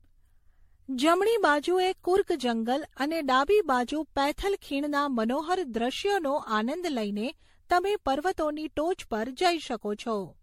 જમણી બાજુએ કુર્ગ જંગલ અને ડાબી બાજુ પૈથલ ખીણના મનોહર દૃશ્યોનો આનંદ લઈને તમે પર્વતોની ટોચ પર જઈ શકો છો.